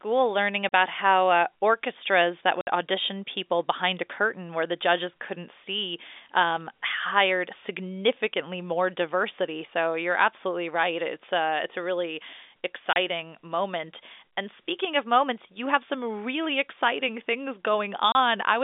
school learning about how uh, orchestras that would audition people behind a curtain where the judges couldn't see um, hired significantly more diversity. So you're absolutely right. It's a, uh, it's a really exciting moment. And speaking of moments, you have some really exciting things going on. I